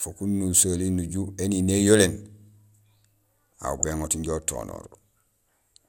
fok unuso heli nuju énini éyoléén, aw béŋoot inja utonoor.